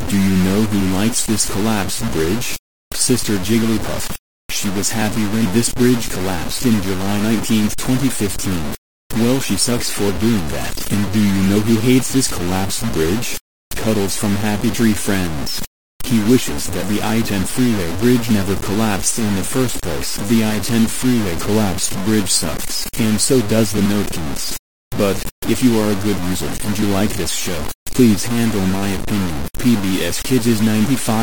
Do you know who likes this collapsed bridge? Sister Jigglypuff. She was happy when this bridge collapsed in July 19, 2015. Well she sucks for doing that. And do you know who hates this collapsed bridge? Cuddles from Happy Tree Friends. He wishes that the I-10 freeway bridge never collapsed in the first place. The I-10 freeway collapsed bridge sucks. And so does the Notkins. But, if you are a good user and you like this show, please handle my opinion. PBS Kids is 95